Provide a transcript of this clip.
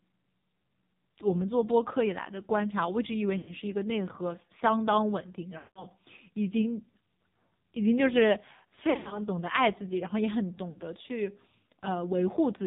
我们做播客以来的观察，我一直以为是一个内核相当稳定，然已经已经就是非常懂得爱自己，然后也很懂得去呃维护自